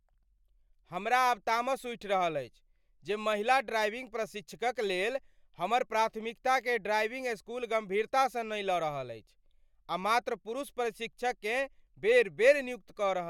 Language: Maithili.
हमरा आब तामस उठि रहल अछि जे महिला ड्राइविंग प्रशिक्षकक लेल हमर प्राथमिकताकेँ ड्राइविंग स्कूल गम्भीरतासँ नहि लऽ रहल अछि, आ मात्र पुरुष प्रशिक्षककेँ बेर बेर नियुक्त कऽ